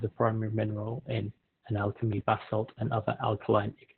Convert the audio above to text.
a primary mineral in analcime basalt and other alkaline